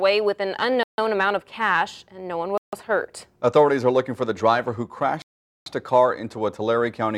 away with an unknown amount of cash, and no one was hurt. Authorities are looking for the driver who crashed a car into a Tulare County